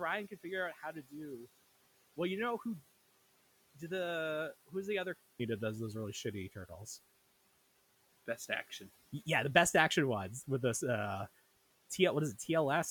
Brian can figure out how to do. Well, you know who did the who's the other company that does those really shitty turtles? Best Action. Yeah, the Best Action ones with this uh TL what is it? TLS?